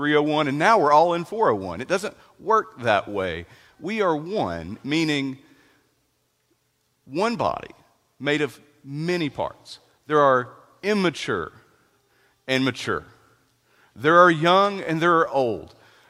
301 and now we're all in 401. It doesn't work that way. We are one, meaning one body made of many parts. There are immature and mature. There are young and there are old.